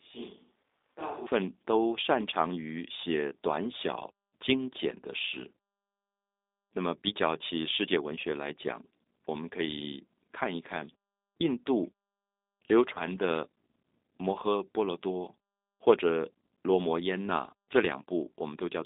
性，大部分都擅长于写短小精简的诗。那么比较起世界文学来讲，我们可以看一看印度流传的《摩诃波罗多》或者《罗摩耶那》这两部，我们都叫